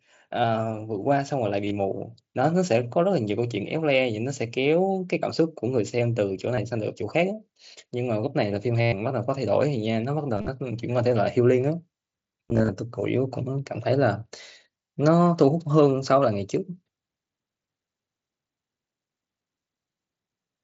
à, vượt qua xong rồi lại bị mù nó nó sẽ có rất là nhiều câu chuyện éo le vậy nó sẽ kéo cái cảm xúc của người xem từ chỗ này sang được chỗ khác á. nhưng mà lúc này là phim Hàn bắt đầu có thay đổi thì nha nó bắt đầu nó chuyển qua thể loại healing á nên là tôi cũng cũng cảm thấy là nó thu hút hơn so là ngày trước